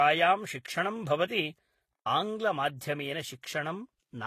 शिक्षणं भवति आङ्ग्लमाध्यमेन शिक्षणं